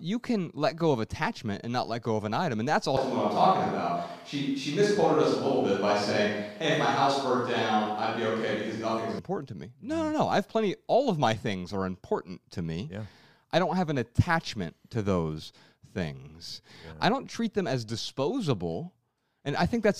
you can let go of attachment and not let go of an item, and that's ultimately what I'm talking about. She she misquoted us a little bit by saying, "Hey, if my house burnt down, I'd be okay because nothing's important to me." No, no, mm-hmm. no. I have plenty all of my things are important to me. Yeah. I don't have an attachment to those things. Yeah. I don't treat them as disposable and I think that's